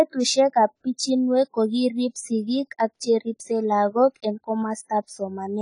petushek ab pichinwek ko kirip sigik ak cheripsei lakok eng' komasta ab somanet